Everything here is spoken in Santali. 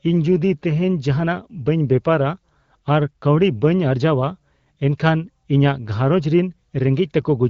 ᱤᱧ ᱡᱩᱫᱤ ᱛᱮᱦᱮᱧ ᱡᱟᱦᱟᱱᱟᱜ ᱵᱟᱹᱧ ᱵᱮᱯᱟᱨᱼᱟ ᱟᱨ ᱠᱟᱹᱣᱰᱤ ᱵᱟᱹᱧ ᱟᱨᱡᱟᱣᱼᱟ ᱮᱱᱠᱷᱟᱱ ᱤᱧᱟᱜ ᱜᱷᱟᱨᱚᱸᱡᱽ ᱨᱤᱱ ᱨᱮᱸᱜᱮᱡ ᱛᱮᱠᱚ